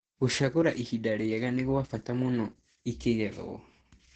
Gũcagora ihinda rĩega nĩgwabata nano ĩkĩgethwo.